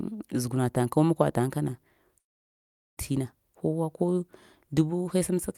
zug una taŋ, ko makwa taŋ, kana tina kowa ko dubu hesamsake,